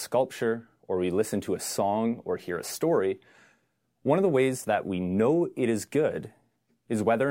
sculpture, or we listen to a song, or hear a story, one of the ways that we know it is good is whether